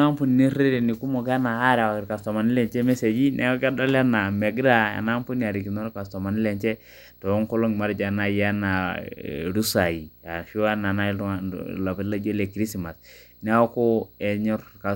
erhrheni kumok enaa arewaki ilkastumani lenche imeseji niaku kedol enaa megira ena ambuni arikino ilkastumani lenche toonkolongi matejo nai enaa rusai ashu enaa nai ilapaitin laijo ile kirosimas niaku enyor